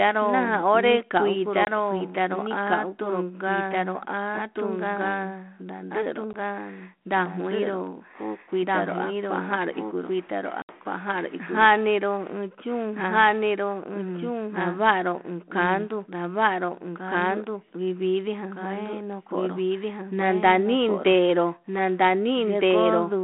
Na'a onre kuitanró niukau kunru kuitanró, atunka atunka ndandero najuinró ku kuitanró ajanikuru janiru chunján, uun ndavaru uun kandu kanduu vividijan kueno njonró nanandii ndero niko